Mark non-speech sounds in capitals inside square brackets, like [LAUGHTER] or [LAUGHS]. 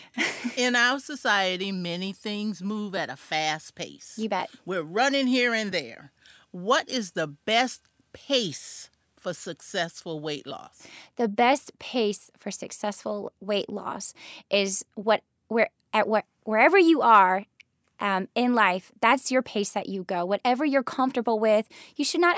[LAUGHS] In our society, many things move at a fast pace. You bet. We're running here and there. What is the best pace for successful weight loss? The best pace for successful weight loss is what where at what wherever you are um, in life, that's your pace that you go. Whatever you're comfortable with, you should not